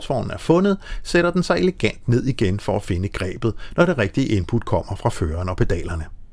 sportsvognen er fundet, sætter den sig elegant ned igen for at finde grebet, når det rigtige input kommer fra føreren og pedalerne.